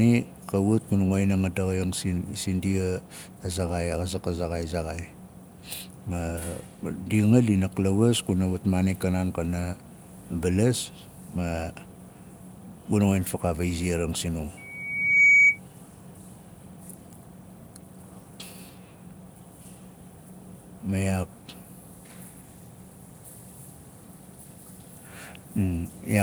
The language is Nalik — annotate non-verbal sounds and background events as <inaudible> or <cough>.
ka wat kuna woxining a saxaing sindia a- a zaxai xa zak a zaxai zaxai ma ndia nanga ndina klawas kuna a wat maana a kanaan kana balas ma guna woxin fakaaf a iziaring sinum ma iyaak <hesitation> iyaak